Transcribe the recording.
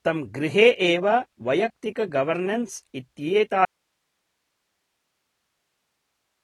तं गृहे एव वैयक्तिकगवर्नेंस् इत्येताभिः, शिशिक्षे।